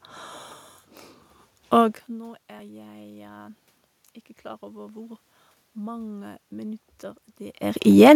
Og nå er jeg ikke klar over hvor mange minutter det er igjen.